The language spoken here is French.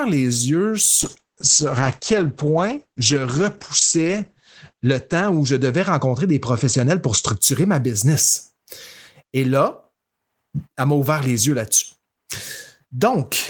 les yeux sur, à quel point je repoussais le temps où je devais rencontrer des professionnels pour structurer ma business. Et là, elle m'a ouvert les yeux là-dessus. Donc,